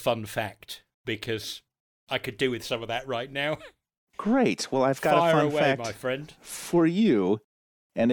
fun fact because I could do with some of that right now. Great. Well, I've got Fire a fun away, fact my friend. for you, and